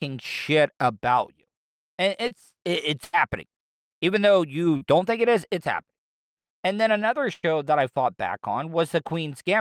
shit about you, and it's it's happening, even though you don't think it is. It's happening. And then another show that I fought back on was The Queen's